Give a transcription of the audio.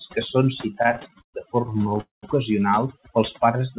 que són citats de forma ocasional pels Pares